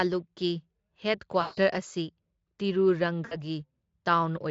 ꯇꯥꯂꯨꯛꯀꯤ headquarter ꯑꯁꯤ ꯇꯤꯔꯨꯔꯪꯒꯒꯤ town